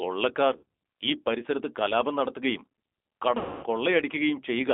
കൊള്ളക്കാർ ഈ പരിസരത്ത് കലാപം നടത്തുകയും കടകൾ കൊള്ളയടിക്കുകയും ചെയ്യുകാ.